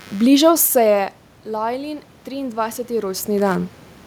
Bližal se je Lajlin triindvajseti rojstni dan.